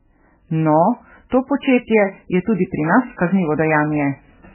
No, to početje je tudi pri nas kaznivo dejanje!